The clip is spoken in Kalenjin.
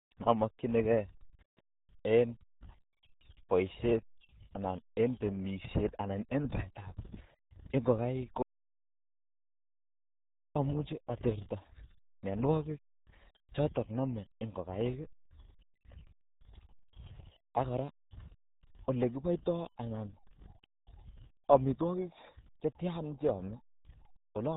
namakyinikei ko ribet ab ngokaik anan ko